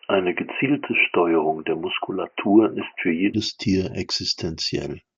Eine gezielte Steuerung der Muskulatur ist für jedes Tier existenziell.